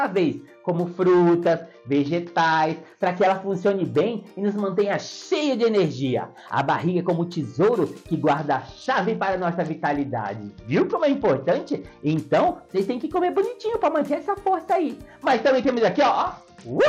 como frutas, vegetais, para que ela funcione bem e nos mantenha cheia de energia. A barriga é como tesouro que guarda a chave para a nossa vitalidade. Viu como é importante? Então, vocês têm que comer bonitinho para manter essa força aí. Mas também temos aqui, ó,